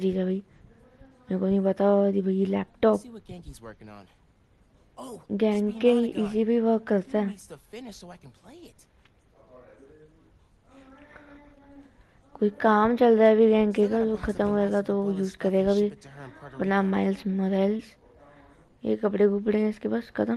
चीज़ है भाई मेरे को नहीं पता और भाई लैपटॉप Oh, Genki इजी भी वर्क करता है कोई काम चल रहा है अभी गैंके का जो ख़त्म होएगा तो वो यूज़ करेगा भी बना माइल्स मोरेल्स ये कपड़े कुपड़े हैं इसके पास ख़त्म